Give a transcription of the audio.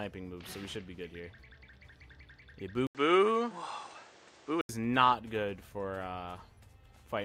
sniping moves, so we should be good here. Yeah, Buu Buu. Whoa. Buu is not good for uh, fighting